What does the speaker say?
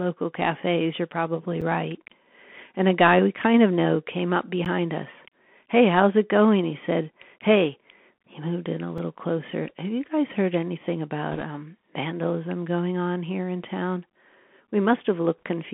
local cafes, you're probably right. And a guy we kind of know came up behind us. Hey, how's it going? He said. Hey, he moved in a little closer. Have you guys heard anything about um, vandalism going on here in town? We must have looked